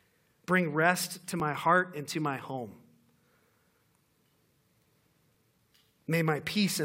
Bring rest to my heart and to my home. May my peace